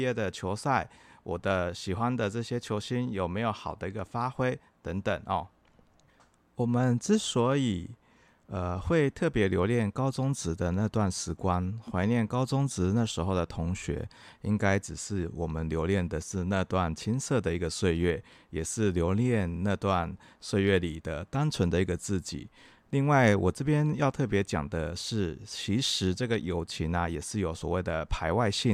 的球赛。我的喜欢的这些球星有没有好的一个发挥等等哦。我们之所以呃会特别留恋高中职的那段时光，怀念高中职那时候的同学，应该只是我们留恋的是那段青涩的一个岁月，也是留恋那段岁月里的单纯的一个自己。另外，我这边要特别讲的是，其实这个友情啊，也是有所谓的排外性